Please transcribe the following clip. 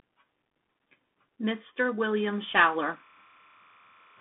Mr. William Shaler.